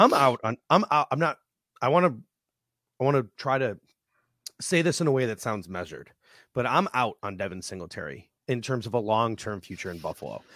I'm out on, I'm out, I'm not, I want to, I want to try to say this in a way that sounds measured, but I'm out on Devin Singletary in terms of a long term future in Buffalo.